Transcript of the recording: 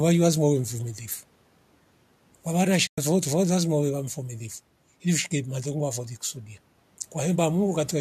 wayu lazima uwe mfumilifu. Kwa vara shida zo tafouti tafouti lazima ule vamfumilifu ili vishike malingwa voli kusudia kwahemba mungu katika